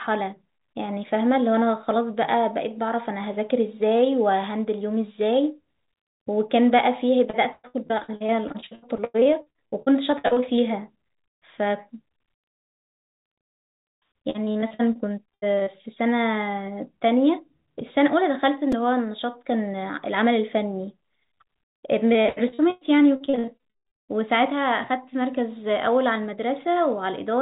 مرحله يعني فاهمه اللي هو انا خلاص بقى بقيت بعرف انا هذاكر ازاي وهندل يومي ازاي وكان بقى فيه بدات ادخل بقى اللي هي الانشطه الطلابيه وكنت شاطره قوي فيها ف يعني مثلا كنت في سنه تانية في سنه اولى دخلت اللي هو النشاط كان العمل الفني الرسومات يعني وكده وساعتها أخدت مركز أول على المدرسة وعلى الإدارة